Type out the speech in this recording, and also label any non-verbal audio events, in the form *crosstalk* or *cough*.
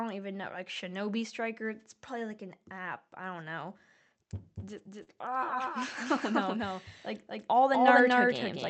don't even know, like Shinobi Striker. It's probably like an app. I don't know. Just, ah, *laughs* I don't know. Like all the Naruto games, like